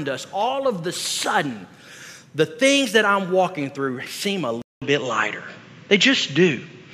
us, all of the sudden, the things that I'm walking through seem a little bit lighter. They just do.